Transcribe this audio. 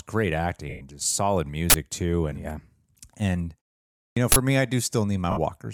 great acting and just solid music too, and yeah. And you know, for me, I do still need my walkers